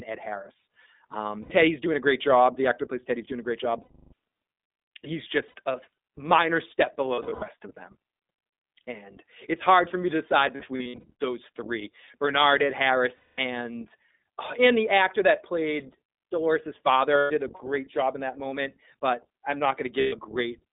Ed Harris. Um, Teddy's doing a great job. The actor plays Teddy's doing a great job, he's just a minor step below the rest of them. And it's hard for me to decide between those three: Bernard, Ed Harris, and uh, and the actor that played Dolores' father did a great job in that moment. But I'm not going to give a great